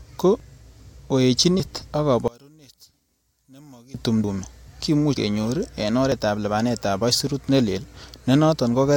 ko oechinet ak koburet nemokitumdumdum kimuche kenyor en oretab lipanet ab aisurut ne leel, ne noton ko